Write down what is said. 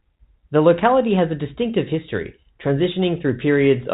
The locality has a distinctive history, transitioning through periods of